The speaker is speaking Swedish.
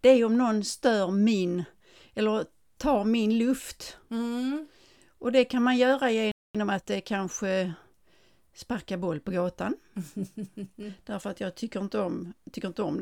det är om någon stör min, eller tar min luft. Mm. Och det kan man göra genom att eh, kanske sparka boll på gatan. därför att jag tycker inte, om, tycker inte om